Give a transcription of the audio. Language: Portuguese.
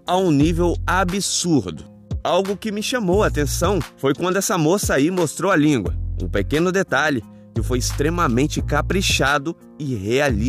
a um nível absurdo. Algo que me chamou a atenção foi quando essa moça aí mostrou a língua. Um pequeno detalhe que foi extremamente caprichado e realista.